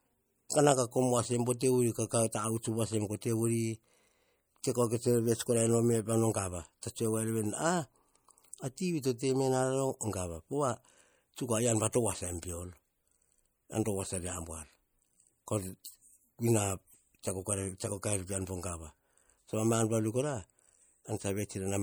ka nao ka kom voasaem, po tevori. Ka tavuts upas em. Ko tevori, te korai nor pa vets me avoan po gava. Ka tsoe vair, veni, a tivi to temena rara po gava, tsuk, ean pa to voasaem peor. Ean to voasa ria buar. Ko tsiako kair pean po gava. Sova ma ar buar veri kori, ean tsa vets inana